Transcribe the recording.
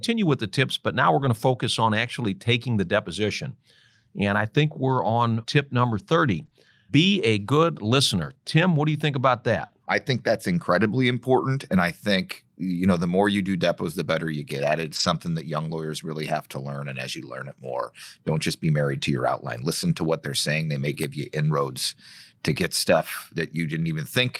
continue with the tips, but now we're going to focus on actually taking the deposition. And I think we're on tip number 30. Be a good listener. Tim, what do you think about that? I think that's incredibly important. And I think, you know, the more you do depos, the better you get at it. It's something that young lawyers really have to learn. And as you learn it more, don't just be married to your outline. Listen to what they're saying. They may give you inroads to get stuff that you didn't even think